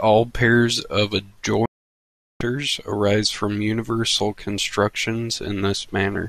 all pairs of adjoint functors arise from universal constructions in this manner.